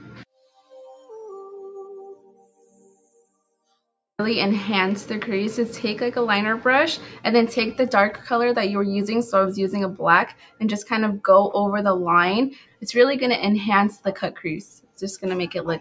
really enhance the crease is take like a liner brush and then take the dark color that you were using so I was using a black and just kind of go over the line it's really going to enhance the cut crease it's just going to make it look